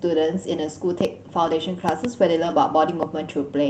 students in the school take foundation classes where they learn about body movement through play